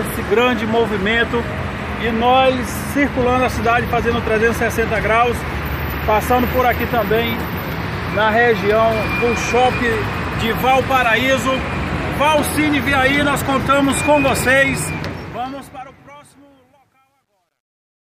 desse grande movimento e nós circulando a cidade fazendo 360 graus, passando por aqui também na região do shopping de Valparaíso. Valcine Viaí, nós contamos com vocês. Vamos para o próximo local agora.